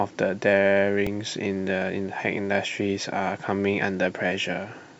of the darlings in the tech industry are coming under pressure